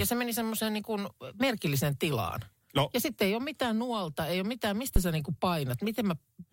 Ja se meni semmoiseen niin merkilliseen tilaan. No. Ja sitten ei ole mitään nuolta, ei ole mitään, mistä sä niin kuin painat, miten mä